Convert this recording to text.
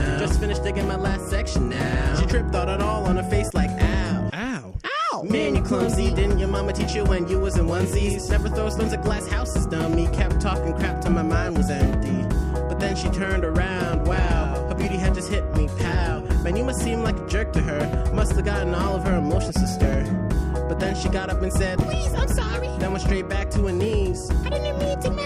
Just finished digging my last section now. She tripped on it all on her face like ow. Ow. Ow. Man, you clumsy. Didn't your mama teach you when you was in onesies? Never throw stones at glass houses, dummy. Kept talking crap till my mind was empty. But then she turned around, wow. Her beauty had just hit me, pow. Man, you must seem like a jerk to her. Must have gotten all of her emotions to stir. But then she got up and said, Please, I'm sorry. Then went straight back to her knees. I didn't mean to